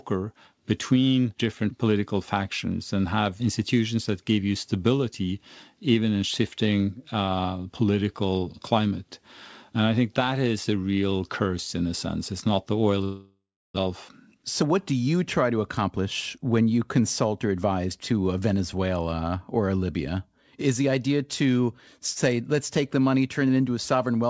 broker between different political factions and have institutions that give you stability even in shifting uh, political climate. And I think that is a real curse in a sense. It's not the oil itself. So, what do you try to accomplish when you consult or advise to a Venezuela or a Libya? Is the idea to say, let's take the money, turn it into a sovereign